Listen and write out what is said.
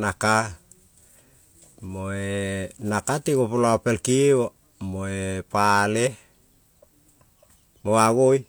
naka, moe naka te gopola pel keva moe pale, mo avoi